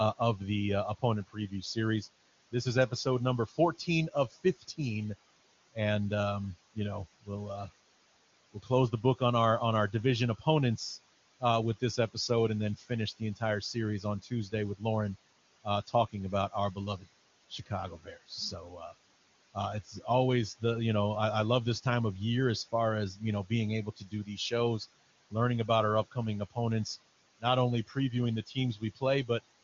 uh, of the uh, opponent preview series. This is episode number fourteen of fifteen, and um, you know we'll uh, we'll close the book on our on our division opponents uh, with this episode, and then finish the entire series on Tuesday with Lauren uh, talking about our beloved Chicago Bears. So uh, uh, it's always the you know I, I, love this time of year as far as you know being able to do these shows, learning about our upcoming opponents, not only previewing the teams we play, but